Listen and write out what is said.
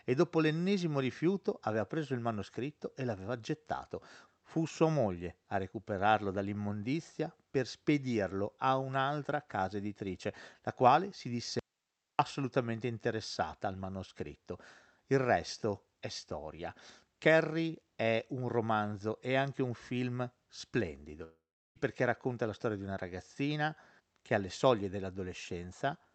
e dopo l'ennesimo rifiuto aveva preso il manoscritto e l'aveva gettato. Fu sua moglie a recuperarlo dall'immondizia per spedirlo a un'altra casa editrice, la quale si disse assolutamente interessata al manoscritto. Il resto è storia. Carrie è un romanzo e anche un film splendido. perché racconta la storia di una ragazzina che alle soglie dell'adolescenza,